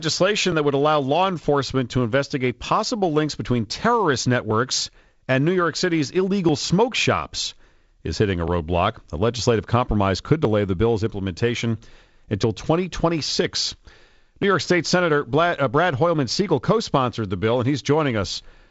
legislation that would allow law enforcement to investigate possible links between terrorist networks and New York City's illegal smoke shops is hitting a roadblock. A legislative compromise could delay the bill's implementation until 2026. New York State Senator uh, Brad, Hoylman-Sigal co sponsored the bill, and he's joining us